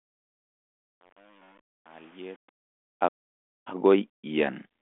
Kikonin alyet agoi iyan.